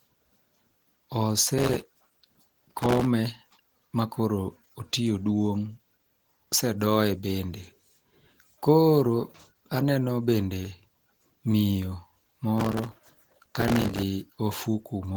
Osekome makoro otii oduong' osedoye bede koro aneno bende miyo moro kanigi ofuku